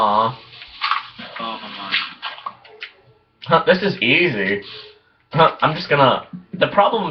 Aw. Huh, this is easy. Huh, I'm just gonna... The problem